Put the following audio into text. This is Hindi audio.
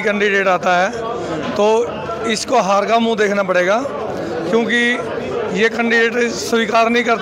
कैंडिडेट आता है तो इसको हार का मुँह देखना पड़ेगा क्योंकि ये कैंडिडेट स्वीकार नहीं करती